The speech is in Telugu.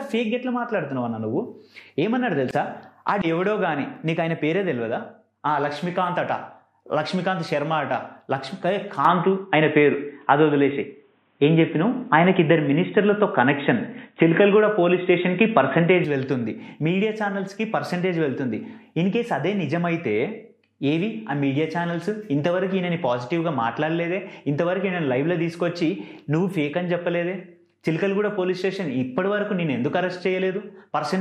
ఫేక్ గెట్లు మాట్లాడుతున్నావు అన్న నువ్వు ఏమన్నాడు తెలుసా ఆడెవడో కానీ నీకు ఆయన పేరే తెలియదా ఆ లక్ష్మీకాంత్ అట లక్ష్మీకాంత్ శర్మ అట లక్ష్మీ కాంత్ ఆయన పేరు అది వదిలేసి ఏం చెప్పినావు ఆయనకి ఇద్దరు మినిస్టర్లతో కనెక్షన్ చిలకలగూడ పోలీస్ స్టేషన్కి పర్సంటేజ్ వెళ్తుంది మీడియా ఛానల్స్కి పర్సంటేజ్ వెళ్తుంది ఇన్ కేస్ అదే నిజమైతే ఏవి ఆ మీడియా ఛానల్స్ ఇంతవరకు ఈయనని పాజిటివ్గా మాట్లాడలేదే ఇంతవరకు ఈయన లైవ్లో తీసుకొచ్చి నువ్వు ఫేక్ అని చెప్పలేదే చిలకలగూడ పోలీస్ స్టేషన్ ఇప్పటి వరకు నేను ఎందుకు అరెస్ట్ చేయలేదు పర్సంటేజ్